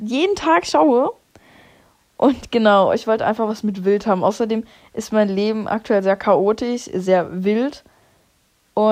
jeden Tag schaue. Und genau, ich wollte einfach was mit Wild haben. Außerdem ist mein Leben aktuell sehr chaotisch, sehr wild.